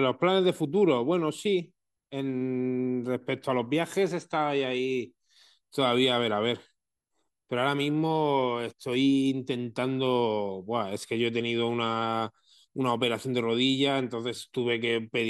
los planes de futuro. Bueno, sí, en respecto a los viajes está ahí, ahí todavía a ver, a ver. Pero ahora mismo estoy intentando, buah, es que yo he tenido una, una operación de rodilla, entonces tuve que pedir